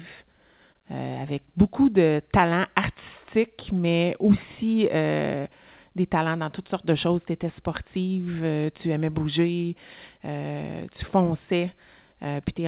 Euh, avec beaucoup de talents artistiques, mais aussi euh, des talents dans toutes sortes de choses. Tu étais sportive, euh, tu aimais bouger, tu fonçais, puis tu es